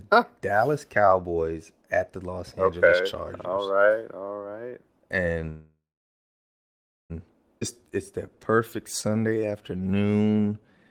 huh. Dallas Cowboys at the Los Angeles okay. Chargers. All right, all right. And just it's that perfect Sunday afternoon.